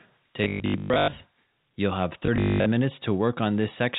Take a deep breath. You'll have 35 minutes to work on this section,